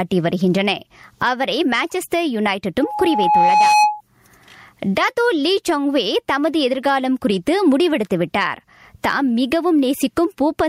காட்டி வருகின்றன அவரை மான்செஸ்டர் யுனைடெடும் குறிவைத்துள்ளதாம் டத்து லீ சொங்வே தமது எதிர்காலம் குறித்து முடிவெடுத்துவிட்டார் தாம் மிகவும் நேசிக்கும் பூப்பந்து